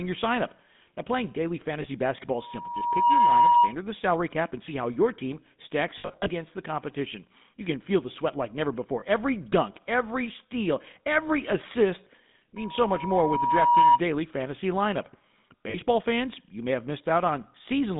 your signup. Now, playing daily fantasy basketball is simple. Just pick your lineup, standard the salary cap, and see how your team stacks up against the competition. You can feel the sweat like never before. Every dunk, every steal, every assist means so much more with the DraftKings Daily Fantasy lineup. Baseball fans, you may have missed out on season